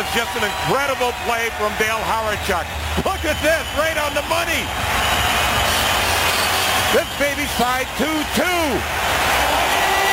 was just an incredible play from Dale Hawerchuk. Look at this, right on the money. This baby's tied 2-2.